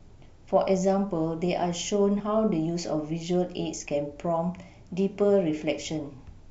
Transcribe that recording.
for example they are shown how the use of visual aids can prompt deeper reflection